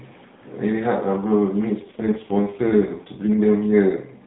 very hard lah bro you needs to find sponsor to bring them here